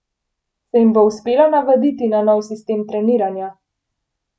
Se jim bo uspelo navaditi na nov sistem treniranja?